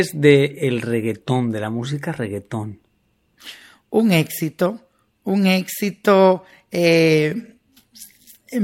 ves del el reggaetón, de la música reggaetón? un éxito, un éxito, eh,